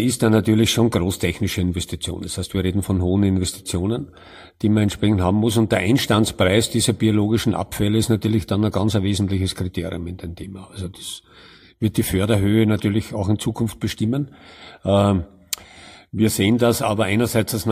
ist da natürlich schon großtechnische Investition. Das heißt, wir reden von hohen Investitionen, die man entsprechend haben muss. Und der Einstandspreis dieser biologischen Abfälle ist natürlich dann ein ganz ein wesentliches Kriterium in dem Thema. Also das wird die Förderhöhe natürlich auch in Zukunft bestimmen. Ähm, wir sehen das aber einerseits als